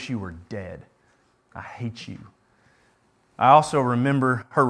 you were dead. I hate you. I also remember her